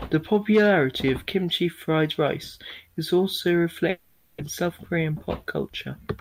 The popularity of kimchi fried rice is also reflected in South Korean pop culture.